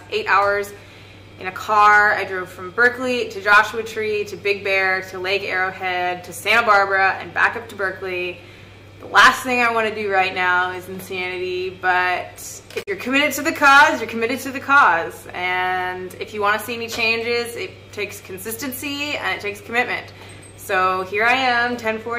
eight hours in a car. I drove from Berkeley to Joshua Tree to Big Bear to Lake Arrowhead to Santa Barbara and back up to Berkeley. The last thing I want to do right now is insanity, but if you're committed to the cause, you're committed to the cause. And if you want to see any changes, it takes consistency and it takes commitment. So here I am, 1040